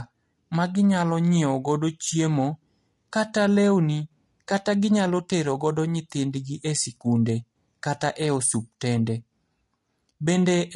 maginyalo ng'ieo godo chiemo, kata leuni, kata ginyalo tero godo nyithindgi e sikunde, kata e osuptende. Bende